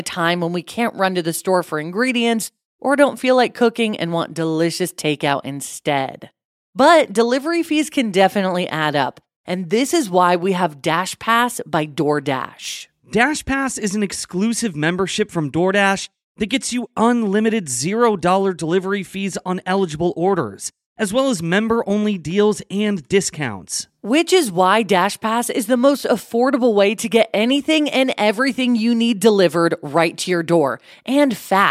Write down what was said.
time when we can't run to the store for ingredients or don't feel like cooking and want delicious takeout instead. But delivery fees can definitely add up, and this is why we have DashPass by DoorDash. DashPass is an exclusive membership from DoorDash that gets you unlimited $0 delivery fees on eligible orders as well as member only deals and discounts. Which is why DashPass is the most affordable way to get anything and everything you need delivered right to your door and fast